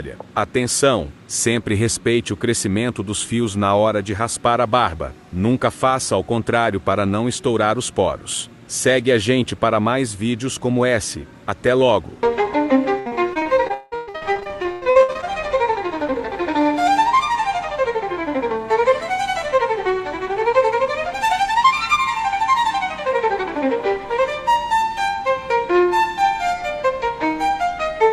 Atenção! Sempre respeite o crescimento dos fios na hora de raspar a barba. Nunca faça ao contrário para não estourar os poros. Segue a gente para mais vídeos como esse. Até logo!